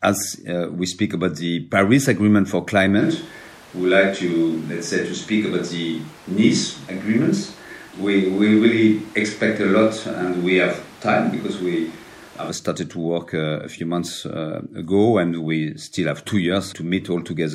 as uh, we speak about the Paris Agreement for climate. We like to let's say to speak about the Nice agreements. We we really expect a lot, and we have time because we have started to work uh, a few months uh, ago, and we still have two years to meet all together.